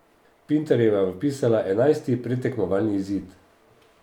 Pintarjeva je vpisala enajsti predtekmovalni izid.